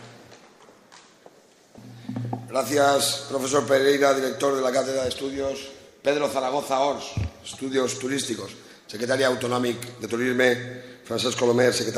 Gracias, profesor Pereira, director de la Cátedra de Estudios. Pedro Zaragoza Ors, Estudios Turísticos. Secretaria Autonómica de Turismo, Francesc Lomer, secretaria